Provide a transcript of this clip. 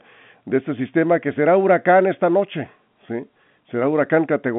de este sistema que será huracán esta noche. ¿sí? Será huracán categoría